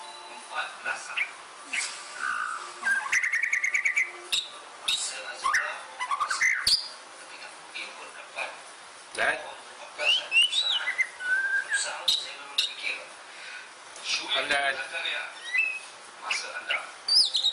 Dan Dan Dan Dan Dan Dan Dan Dan Dan Dan Dan Dan Dan Dan Dan masa anda